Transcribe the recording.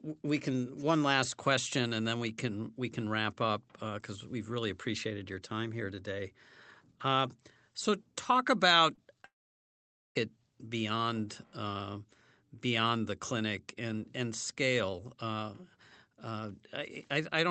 we can one last question, and then we can we can wrap up because uh, we've really appreciated your time here today. Uh, so, talk about it beyond uh, beyond the clinic and and scale. Uh, uh, I, I, don't